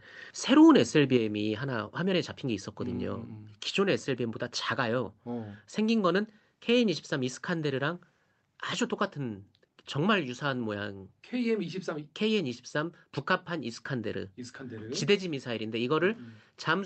새로운 SLBM이 하나 화면에 잡힌 게 있었거든요. 음, 음, 기존의 SLBM보다 작아요. 어. 생긴 거는 KN23 이스칸데르랑 아주 똑같은 정말 유사한 모양. KM23 KN23 북한판 이스칸데르. 이스칸데르. 지대지 미사일인데 이거를 음. 잠수함